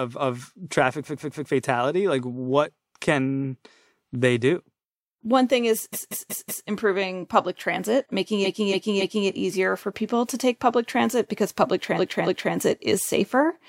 of of traffic fatality like what can they do one thing is improving public transit making it easier for people to take public transit because public transit is safer